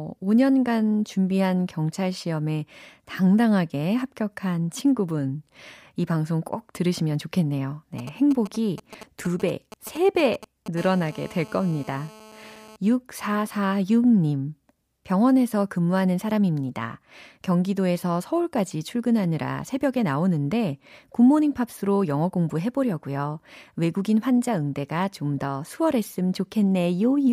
5년간 준비한 경찰 시험에 당당하게 합격한 친구분. 이 방송 꼭 들으시면 좋겠네요. 네, 행복이 두 배, 세배 늘어나게 될 겁니다. 6446님. 병원에서 근무하는 사람입니다. 경기도에서 서울까지 출근하느라 새벽에 나오는데 굿모닝 팝스로 영어 공부해보려고요. 외국인 환자 응대가 좀 더 수월했음 좋겠네.